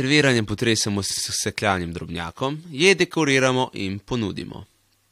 serviranjem potresemo s sekljanim drobnjakom, jed dekoriramo in ponudimo.